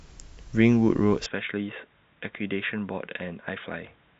Ringwood Road Specialists Accreditation Board and IFly